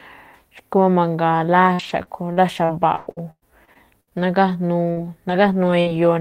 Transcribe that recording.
Xúꞌkhue̱n máꞌ mangaa láxa̱ a̱ꞌkhue̱n, láxa̱ mba̱ꞌo̱, nagájnuu, nagájnuu eyoo